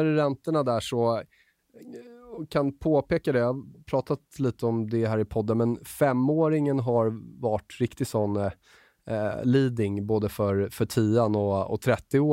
i räntorna där så kan påpeka det, jag har pratat lite om det här i podden, men femåringen har varit riktigt sån eh, eh leading både för, för tian och, och 30-åringen.